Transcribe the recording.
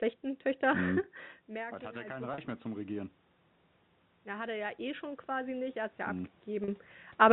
schlechten Töchter, mhm. merken. Bald hat er halt kein Reich mehr zum Regieren. Ja, hat er ja eh schon quasi nicht, er hat's ja mhm. abgegeben. Aber